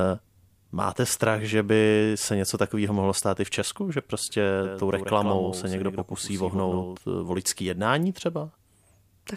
Eh, máte strach, že by se něco takového mohlo stát i v Česku? Že prostě tou reklamou se někdo pokusí vohnout eh, voličský jednání třeba? tak